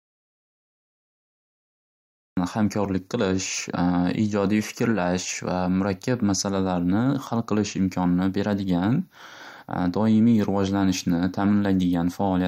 hamkorlik qilish ijodiy fikirlash va murakkab masalalarni xal qilish imkonini beradigan doimiy rivojlanishni ta'minlaydigan faoliyat